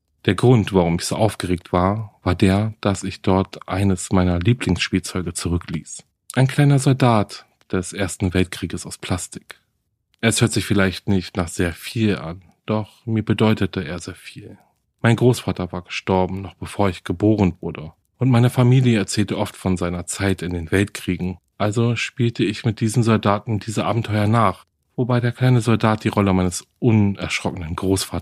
Der Grund, warum ich so aufgeregt war, war der, dass ich dort eines meiner Lieblingsspielzeuge zurückließ. Ein kleiner Soldat des Ersten Weltkrieges aus Plastik. Es hört sich vielleicht nicht nach sehr viel an, doch mir bedeutete er sehr viel. Mein Großvater war gestorben, noch bevor ich geboren wurde, und meine Familie erzählte oft von seiner Zeit in den Weltkriegen, also spielte ich mit diesen Soldaten diese Abenteuer nach, wobei der kleine Soldat die Rolle meines unerschrockenen Großvaters